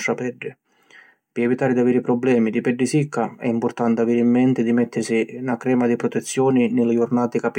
nostra peddi. Pi evitari di aviri problemi di peddi sicca, è importanti aviri in menti di mettirisi na crema di protezioni nni li jurnati ca